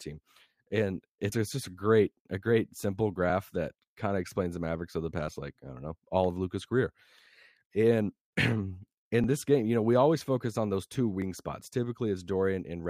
team and it's it's just a great a great simple graph that kind of explains the Mavericks of the past like I don't know all of Luca's career and in this game, you know, we always focus on those two wing spots. Typically, it's Dorian and